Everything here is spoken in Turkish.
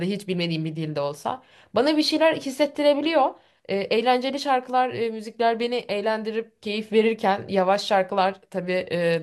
da hiç bilmediğim bir dilde olsa bana bir şeyler hissettirebiliyor. E, eğlenceli şarkılar, e, müzikler beni eğlendirip keyif verirken yavaş şarkılar tabii e,